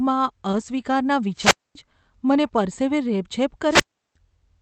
અસ્વીકારના જ મને પરસેવે રેબઝેબ